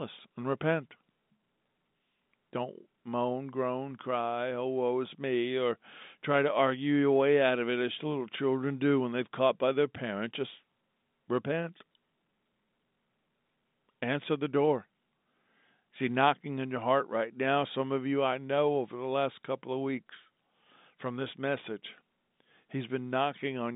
and repent. Don't moan, groan, cry, oh, woe is me, or try to argue your way out of it as little children do when they've caught by their parent. Just repent. Answer the door. See, knocking in your heart right now, some of you I know over the last couple of weeks from this message, he's been knocking on